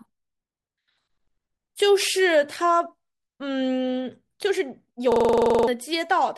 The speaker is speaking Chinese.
就是它，嗯，就是有的街道，